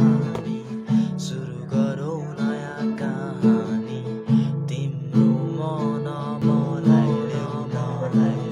हामी सुरु गरौँ नयाँ कहानी तिम्रो मन मलाई ल्याउन